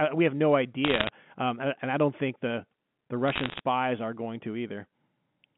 I, we have no idea, um, and, and I don't think the the Russian spies are going to either